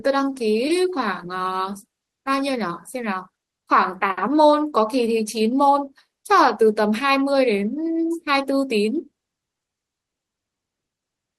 tôi đăng ký khoảng ờ, bao nhiêu nhở xem nào khoảng 8 môn có kỳ thì 9 môn chắc là từ tầm 20 đến 24 tín